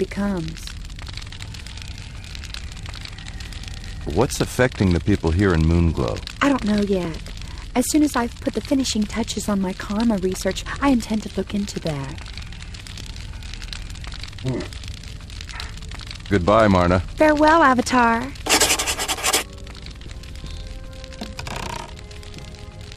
becomes. What's affecting the people here in Moonglow? I don't know yet. As soon as I've put the finishing touches on my karma research, I intend to look into that. Goodbye, Marna. Farewell, Avatar.